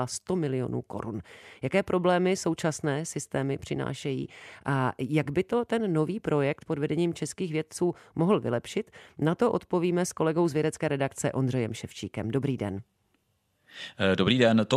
100 milionů korun. Jaké problémy současné systémy přinášejí a jak by to ten nový projekt pod vedením českých vědců mohl vylepšit, na to odpovíme s kolegou z vědecké redakce Ondřejem Ševčíkem. Dobrý den. Eh, dobrý den. Tou